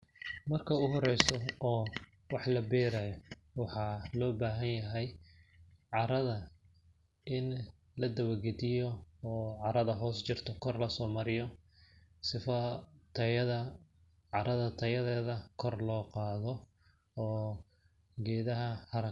Marka u horeeyso oo wax la beerayo waxaa loo baahan yahay carrada in la dawa gadiyo oo carrada hoos jirto kor lasoo mariyo sifa tayada carrada tayadeeda kor loo qaado oo geedaha haraka